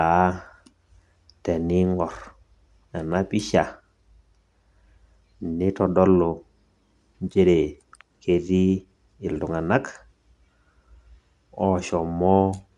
taa tening'or enapisha, nitodolu njere ketii iltung'anak, oshomo